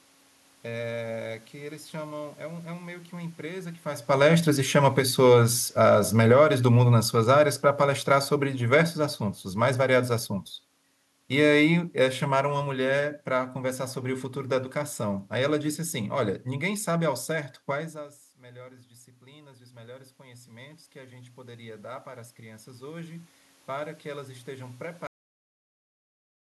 é, que eles chamam, é um, é um meio que uma empresa que faz palestras e chama pessoas as melhores do mundo nas suas áreas para palestrar sobre diversos assuntos, os mais variados assuntos. E aí eh, chamaram uma mulher para conversar sobre o futuro da educação. Aí ela disse assim: Olha, ninguém sabe ao certo quais as melhores disciplinas e os melhores conhecimentos que a gente poderia dar para as crianças hoje, para que elas estejam preparadas